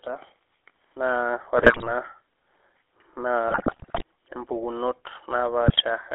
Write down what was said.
naa ore ena naa impukunot napaasha